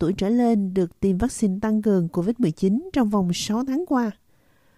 tuổi trở lên được tiêm vaccine tăng cường COVID-19 trong vòng 6 tháng qua.